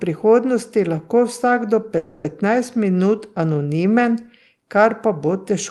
prihodnosti lahko vsakdo petnajst minut anonimen, kar pa bo